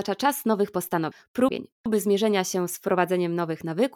czas nowych postanowień, próby zmierzenia się z wprowadzeniem nowych nawyków,